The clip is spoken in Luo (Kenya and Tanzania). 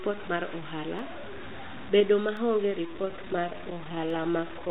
ripot mar ohala: Bedo maonge ripot mar ohala makonyo.